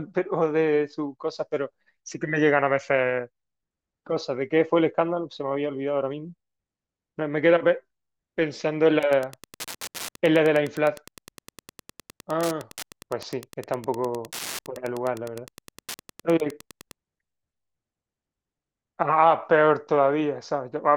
pero, o de sus cosas, pero sí que me llegan a veces cosas. ¿De qué fue el escándalo? Se me había olvidado ahora mismo. No, Me queda pe- pensando en la, en la de la inflación. Ah, pues sí, está un poco fuera de lugar, la verdad. Eh, Ah, peor todavía, ¿sabes? A